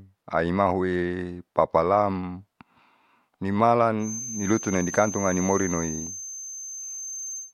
aimahuwe, papalam nimalan nilunan nikantonga nimorinoi